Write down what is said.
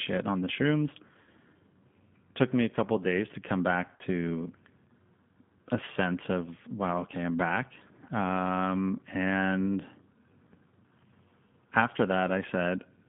shit on the shrooms, took me a couple days to come back to a sense of, wow, okay, I'm back. Um, and after that, I said,